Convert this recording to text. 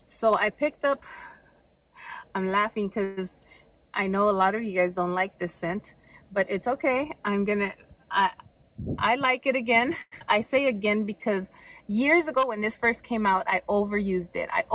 So I picked up, I'm laughing because I know a lot of you guys don't like this scent, but it's okay. I'm gonna, I, I like it again. I say again because years ago when this first came out, I overused it. I